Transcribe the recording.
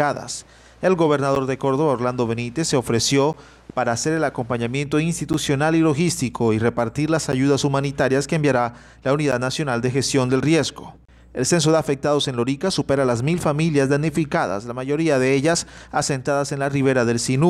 el gobernador de Córdoba, Orlando Benítez, se ofreció para hacer el acompañamiento institucional y logístico y repartir las ayudas humanitarias que enviará la Unidad Nacional de Gestión del Riesgo. El censo de afectados en Lorica supera las mil familias damnificadas, la mayoría de ellas asentadas en la ribera del Sinú.